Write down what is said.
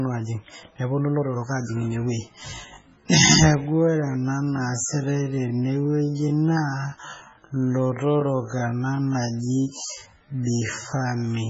aaajing'. Neponu lotorok aajing' ineweji ,neaku ore ena naasitae teneweji naa lotorok ana naji bee farming.